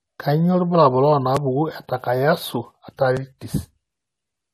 Kainyio irbulabul onaapuku eTakayasu arteritis?